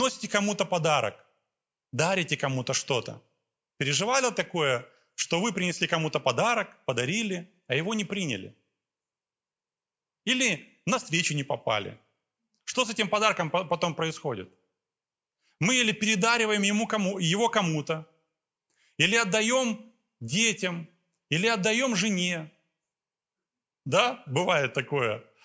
приносите кому-то подарок, дарите кому-то что-то, переживали такое, что вы принесли кому-то подарок, подарили, а его не приняли? Или на встречу не попали? Что с этим подарком потом происходит? Мы или передариваем ему кому, его кому-то, или отдаем детям, или отдаем жене. Да, бывает такое.